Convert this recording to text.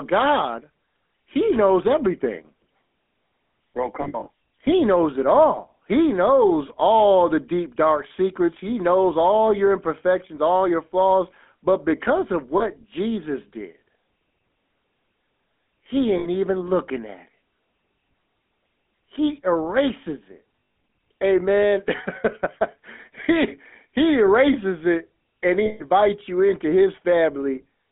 God, he knows everything. Well, come on. He knows it all. He knows all the deep, dark secrets. He knows all your imperfections, all your flaws. But because of what Jesus did, he ain't even looking at it. He erases it. Amen. he, he erases it and he invites you into his family,